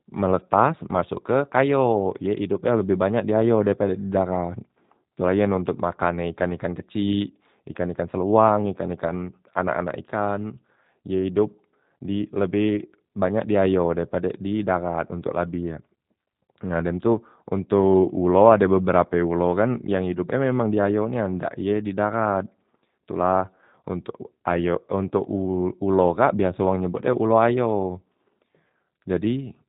Meletas masok ke ke ayo, ye idopnye lebeh banyak di ayo daripada di darat. Tu la ye nuntut makan ikan- ikan kecik, ikan- ikan seluang, ikan- ikan anak- anak ikan, ye idop di lebeh banyak di ayo daripada di darat ontok labi ye. Nah dem tu ontok ulo ade beberape ulo kan yang idop e memang di ayo nian dak ye di darat. Tu la ontok ayo ontok ul ulo kak biasonyo wong nyebut kak ulo ayo. Jadi